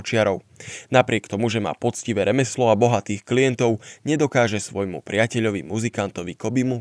kočiarov. Napriek tomu, že má poctivé remeslo a bohatých klientov, nedokáže svojmu priateľovi muzikantovi Kobimu